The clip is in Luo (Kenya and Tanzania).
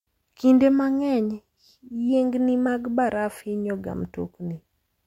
Kinde mang'eny, yiengni mag baraf hinyoga mtokni.